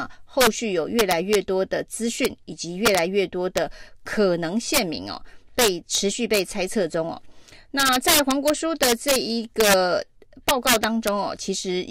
后续有越来越多的资讯，以及越来越多的可能县民哦，被持续被猜测中哦。那在黄国书的这一个。报告当中哦，其实